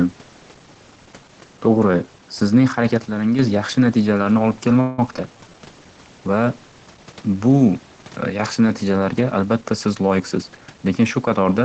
To'g'ri, sizning natijalaringiz yaxshi natijalarni olib kelmoqda va bu yaxshi natijalarga albatda siz loyiqsiz. Lekin shu qatorda,